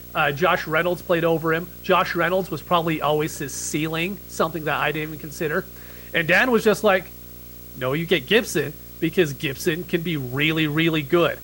Uh, Josh Reynolds played over him. Josh Reynolds was probably always his ceiling, something that I didn't even consider. And Dan was just like, no, you get Gibson because Gibson can be really, really good.